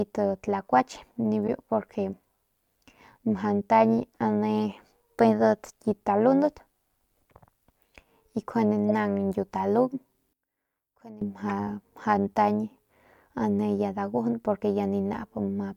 t tlacuache nibiu porque mjau ntañ ane y pedat kit talundat y njuande naung ñkiutalung njuande mjau ljañ ane ya dagujun porque ya ni nau map